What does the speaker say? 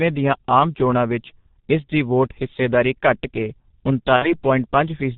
ਦੀਆਂ ਆਮ ਚੋਣਾਂ ਵਿੱਚ ਇਸ ਦੀ ਵੋਟ ਹਿੱਸੇਦਾਰੀ ਘਟ ਕੇ ਉਣਤਾਲੀ ਪੋਇੰਟ ਪੰਜ ਫੀਸਦੀ